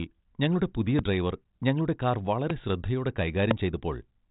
ഞങ്ങളുടെ പുതിയ ഡ്രൈവർ ഞങ്ങളുടെ കാർ വളരെ ശ്രദ്ധയോടെ കൈകാര്യം ചെയ്തപ്പോൾ